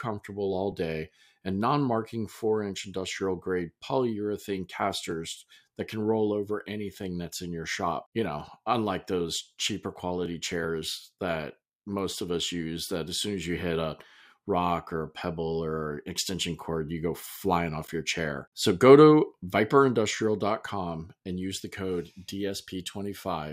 comfortable all day and non marking 4 inch industrial grade polyurethane casters that can roll over anything that's in your shop. You know, unlike those cheaper quality chairs that most of us use, that as soon as you hit a rock or a pebble or extension cord, you go flying off your chair. So go to vyperindustrial.com and use the code DSP25